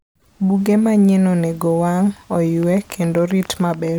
Buge manyien onego owang', oywe, kendo orit maber.